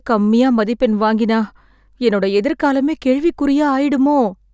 கம்மியா மதிப்பெண் வாங்கினா என்னோட எதிர்காலமே கேள்விக்குறியா ஆயிடுமோ